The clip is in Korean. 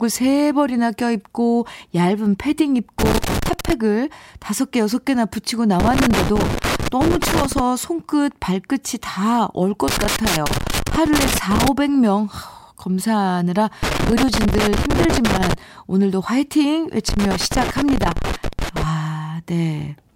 세 벌이나 껴입고 얇은 패딩 입고 핫팩을 다섯 개 여섯 개나 붙이고 나왔는데도 너무 추워서 손끝 발끝이 다 얼 것 같아요. 하루에 4, 500명 검사하느라 의료진들 힘들지만 오늘도 화이팅 외치며 시작합니다. 와, 네.